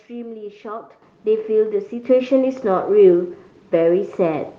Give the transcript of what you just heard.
extremely shocked they feel the situation is not real very sad